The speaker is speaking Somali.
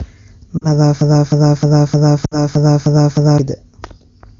Nadaafadu jikada.